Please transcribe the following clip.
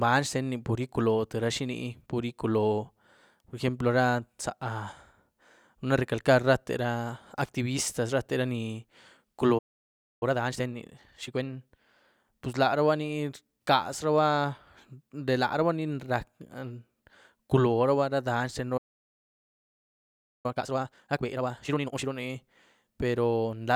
galmbany xteni pur icuúloò tïé ra xini, pur icuúloò por ejemplo za ra, runa recalcar rate ra activistas, rate ra ni bcuúloó ra dany xtenni, ¿xi cwuen? Puz larabani rcazraba, de laraba ni rac'gan rcuúlóhraba ra dany xtenraba, rcazraba gac'beraba xiru ni nú, xiru ni. pero